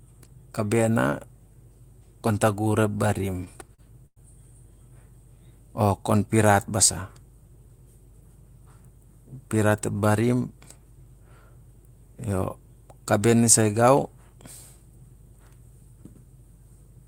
kabena kon tangur ep barim o kon pirat basa. Pirat ep barim, yo kabennisai gau